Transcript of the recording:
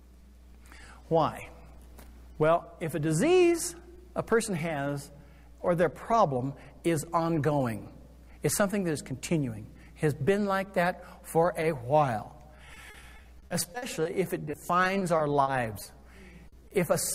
Why? Well, if a disease a person has or their problem is ongoing, it's something that is continuing, has been like that for a while, especially if it defines our lives. If a